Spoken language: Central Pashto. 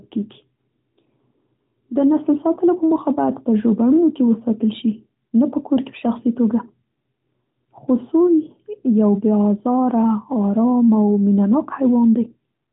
کېږي. د نسل ساتلو په موخه باید په ژوبڼونو کې وساتل شي نه په کور کې په شخصي توګه. خو سوی یو بې ازاره، ارام او مینه ناک حیوان دی،